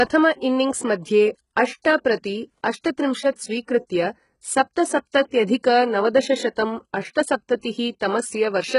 प्रथम इन्निन्ग्स् मध्ये अष्ट प्रति अष्टत्रिंशत् स्वीकृत्य सप्तसप्तत्यधिक नवदशशतं अष्टसप्ततिः तमस्य